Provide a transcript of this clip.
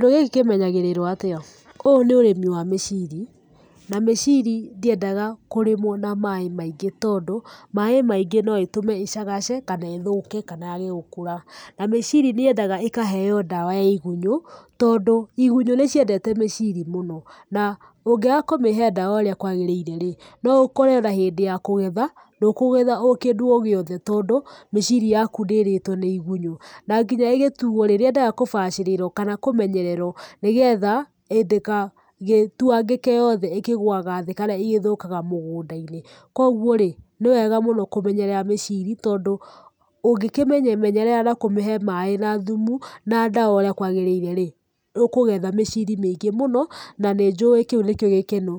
gĩkĩ kĩmenyagĩrĩrwo atĩa? Ũyũ nĩ ũrĩmi wa mĩcĩri, na mĩcĩri ndĩendaga kũrĩmwo na maaĩ maingĩ, tondũ maaĩ maingĩ no ĩtũme ĩcagace kana ĩthũke kana yage gũkũra. Na mĩcĩri nĩ yendaga ĩkaheo ndawa ya igunyũ, tondũ igunyũ nĩ ciendete mĩcĩri mũno. Na, ũngeaga kũmĩhe ndawa ũrĩa kwagĩrĩire rĩ, no ũkore ona hĩndĩ ya kũgetha, ndũkũgetha kindũ o gĩothe tondũ mĩcĩri yaku nĩ ĩrĩtwo nĩ igunyũ. Na nginya ĩgĩtuo rĩ, nĩ yendaga kũbacĩrĩrwo kana kũmenyererwo nĩgetha ndĩkagĩtuangĩke yothe ĩkĩgũaga thĩ kana igĩthũkaga mũgũnda-inĩ. Kũoguo rĩ, nĩwega mũno kũmenyerera mĩcĩri tondũ ũngĩkĩmĩmenyerera na kũmihe maaĩ na thumu, na ndawa ũrĩa kwagĩrĩire rĩ, nĩ ũkũgetha mĩcĩri mĩingĩ muno, na nĩ njũĩ kĩu nĩkĩo gĩkeno